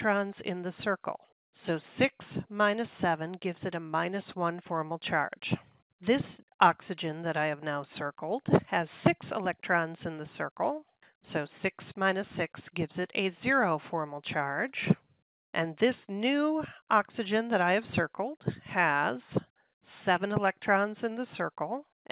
electrons in the circle, so 6 minus 7 gives it a minus 1 formal charge. This oxygen that I have now circled has 6 electrons in the circle, so 6 minus 6 gives it a 0 formal charge. And this new oxygen that I have circled has seven electrons in the circle